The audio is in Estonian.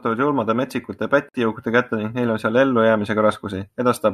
satuvad julmade ja metsikute pätijõukude kätte ning neil on seal elljäämisega raskusi, edastab